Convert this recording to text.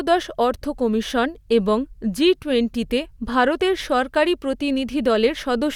অর্থ কমিশন এবং জি টোয়েন্টিতে ভারতের সরকারি প্রতিনিধিদলের সদস্য